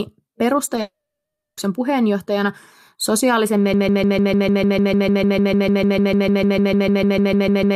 perustajana puheenjohtajana sosiaalisen median